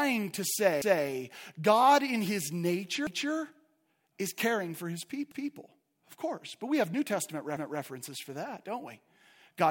to say God in his nature is caring for his people. Of course, but we have New Testament references for that, don't we? God